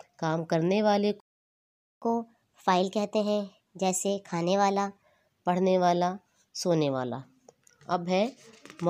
काम करने वाले को फ़ाइल कहते हैं जैसे खाने वाला पढ़ने वाला सोने वाला अब है